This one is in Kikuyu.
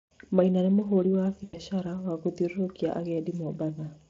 Maina nĩ mũhuri biashara wa gũthiũrirukia agendi Mombatha